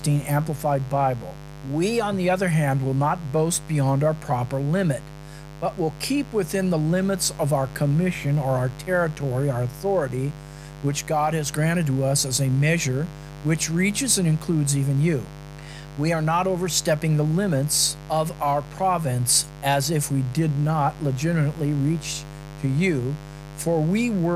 Amplified Bible. We, on the other hand, will not boast beyond our proper limit but will keep within the limits of our commission or our territory, our authority, which God has granted to us as a measure which reaches and includes even you. We are not overstepping the limits of our province as if we did not legitimately reach to you, for we were